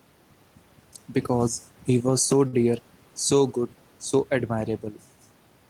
Because he was so dear, so good, so admirable.